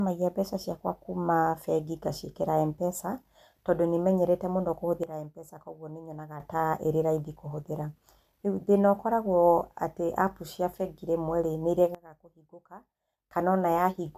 thamagia mbeca ciakwa kuma bengi ngaciĩkĩra M-Pesa, tondũ nĩ menyerete mũno kũhũthĩra M-Pesa kwoguo nĩ nyonaga ta ĩrĩ raithi kũhũthĩra. Rĩu thĩna ũkoragwo atĩ apu cia bengi rĩmwe rĩ, nĩ iregaga kũhingũka, kana o na yahingũka